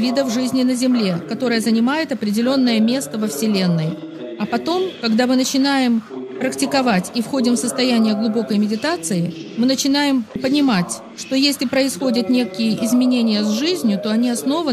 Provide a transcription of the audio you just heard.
видов жизни на Земле, которая занимает определенное место во Вселенной. А потом, когда мы начинаем практиковать и входим в состояние глубокой медитации, мы начинаем понимать, что если происходят некие изменения с жизнью, то они основаны